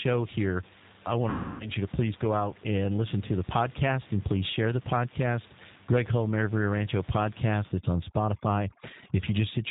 show here, I want you to please go out and listen to the podcast, and please share the podcast, Greg Hull Mayor Rancho podcast. It's on Spotify. If you just hit